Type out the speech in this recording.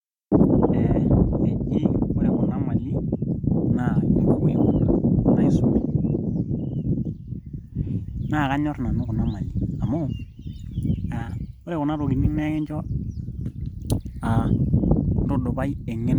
eh eji ore kune mali naa imbukui kuna naisumi naa kanyorr nanu kuna mali amuu ore kuna tokitin naa ekincho uh, intudupai eng'eno